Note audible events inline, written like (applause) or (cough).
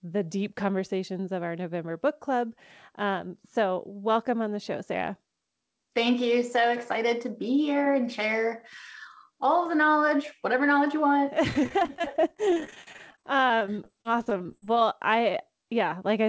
the deep conversations of our November book club. Um, so, welcome on the show, Sarah. Thank you. So excited to be here and share all of the knowledge, whatever knowledge you want. (laughs) um, awesome. Well, I, yeah, like I